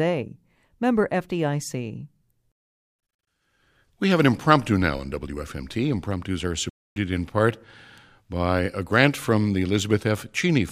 today. Member FDIC. We have an impromptu now on WFMT. Impromptus are supported in part by a grant from the Elizabeth F. Cheney